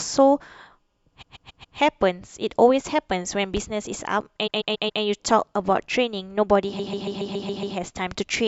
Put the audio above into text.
also happens it always happens when business is up and you talk about training nobody has time to